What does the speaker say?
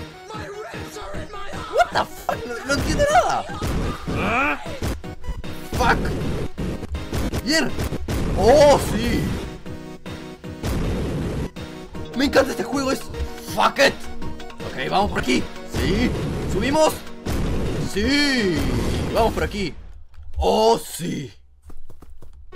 the fuck? No, no entiendo nada. Fuck. Bien. Oh, sí. Me encanta este juego, es... Fuck it. Ok, vamos por aquí. Sí. Subimos. Sí. Vamos por aquí. Oh, sí.